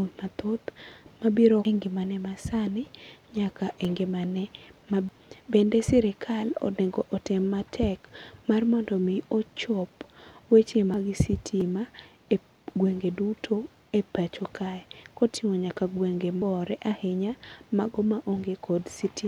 mathoth mabiro e ngimane ma sani nyaka e ngimane mabiro. Bende sirikal onego otem matek mar mondo mi ochop weche mag sitima e gwenge duto e pacho kae. Koting'o nyaka gwenge ma ongore ahinya mago ma onge kod sitima